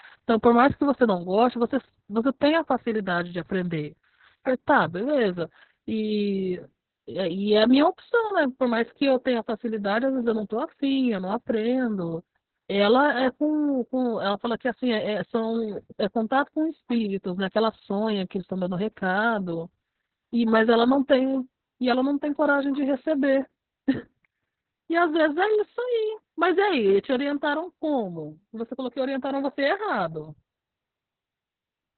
Então, por mais que você não goste, você, você tem a facilidade de aprender. Eu falei, tá, beleza. E, e é a minha opção, né? Por mais que eu tenha facilidade, às vezes eu não tô afim, eu não aprendo. Ela é com, com ela fala que assim, é, é- são, é contato com espíritos, né? Que ela sonha que eles estão dando recado. E, mas ela não tem, e ela não tem coragem de receber. E às vezes é isso aí. Mas e aí, te orientaram como? Você falou que orientaram você errado.